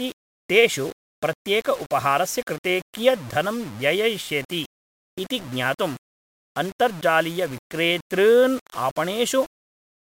तेषु प्रत्येकउपहारस्य कृते कियत् धनं व्यययिष्यति इति ज्ञातुम् अन्तर्जालीयविक्रेतॄन् आपणेषु